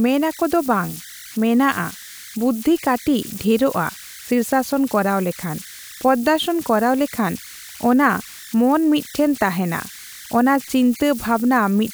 ᱢᱮᱱ ᱟᱠᱚ ᱫᱚ ᱵᱟᱝ, ᱢᱮᱱᱟᱜᱼᱟ᱾ ᱵᱩᱫᱽᱫᱷᱤ ᱠᱟᱴᱤᱪ ᱰᱷᱮᱨᱚᱜᱼᱟ ᱥᱤᱨᱥᱟᱥᱚᱱ ᱠᱚᱨᱟᱣ ᱞᱮᱠᱷᱟᱱ᱾ ᱯᱚᱫᱽᱫᱟᱥᱚᱱ ᱠᱚᱨᱟᱣ ᱞᱮᱠᱷᱟᱱ ᱚᱱᱟ ᱢᱚᱱ ᱢᱤᱫᱴᱷᱮᱱ ᱛᱟᱦᱮᱸᱱᱟ, ᱚᱱᱟ ᱪᱤᱱᱛᱟᱹ ᱵᱷᱟᱵᱱᱟ ᱢᱤᱫ